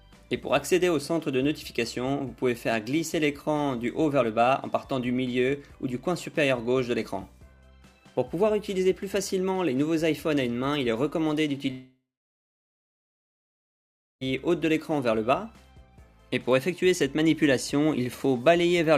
Et pour accéder au centre de notification, vous pouvez faire glisser l'écran du haut vers le bas en partant du milieu ou du coin supérieur gauche de l'écran. Pour pouvoir utiliser plus facilement les nouveaux iPhones à une main, il est recommandé d'utiliser partie haute de l'écran vers le bas. Et pour effectuer cette manipulation, il faut balayer vers